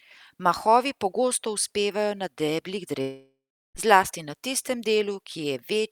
Mahovi pogosto uspevajo na deblih zlasti na tistem delu, ki je